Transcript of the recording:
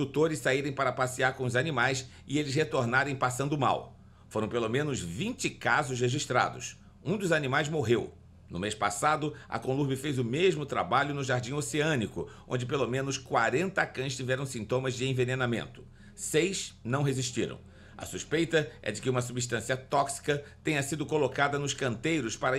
tutores saírem para passear com os animais e eles retornarem passando mal. Foram pelo menos 20 casos registrados. Um dos animais morreu. No mês passado, a Conlurb fez o mesmo trabalho no Jardim Oceânico, onde pelo menos 40 cães tiveram sintomas de envenenamento. Seis não resistiram. A suspeita é de que uma substância tóxica tenha sido colocada nos canteiros para